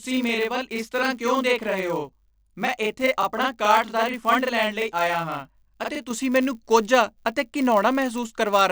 ਤੁਸੀਂ ਮੇਰੇ ਵੱਲ ਇਸ ਤਰ੍ਹਾਂ ਕਿਉਂ ਦੇਖ ਰਹੇ ਹੋ? ਮੈਂ ਇੱਥੇ ਆਪਣਾ ਕਾਟ ਦਾ ਰਿਫੰਡ ਲੈਣ ਲਈ ਆਇਆ ਹਾਂ ਅਤੇ ਤੁਸੀਂ ਮੈਨੂੰ ਕੋਝਾ ਅਤੇ ਘਿਣਾਉਣਾ ਮਹਿਸੂਸ ਕਰਵਾ